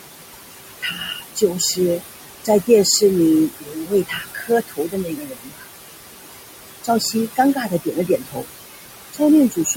他就是在电视里你为他磕头的那个人吗？赵熙尴尬的点了点头。赵念祖说